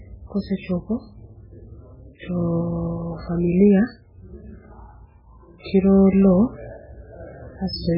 kosechopo to familia kiro loo, asto